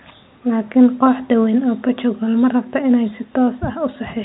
Laakin kooxda weyn ee Portugal ma rabto inay si toos ah u saxiixdo.